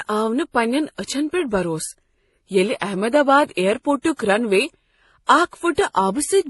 آو نہٕ پننین اچھن پیٹھ بروس ییلہِ احمد آباد اییر پورٹُک رن وے اکھ فٕٹہٕ آبہٕ سۭتۍ